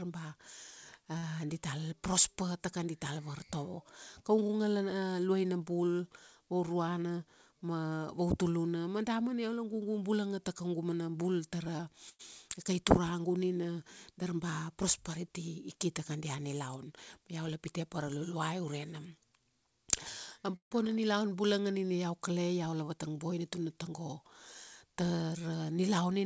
ba, a dital prosper ta kadital vartovo. Kaugu ngalana, a luaina bul, vauruana, ma vautuluna, ma damana iau la gugu bulanga ta kaugu mana bul tara kai turagu nina dar ba prosperity i ki ta kadia nilaun. Ma iau la pite pa ra Luluai ure nam. A bona nilaun bulanga nina iau kale iau la vatang boina tuna tago, tara nilaun